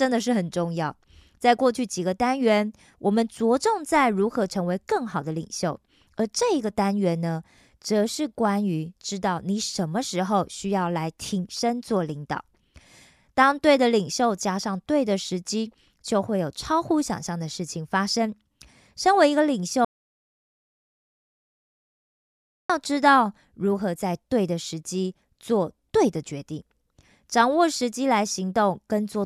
真的是很重要。在过去几个单元，我们着重在如何成为更好的领袖，而这一个单元呢？则是关于知道你什么时候需要来挺身做领导。当对的领袖加上对的时机，就会有超乎想象的事情发生。身为一个领袖，要知道如何在对的时机做对的决定。掌握时机来行动，跟做